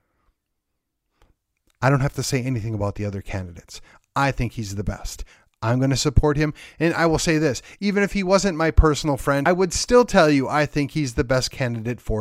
I don't have to say anything about the other candidates. I think he's the best. I'm going to support him. And I will say this even if he wasn't my personal friend, would still tell you I think he's the best candidate for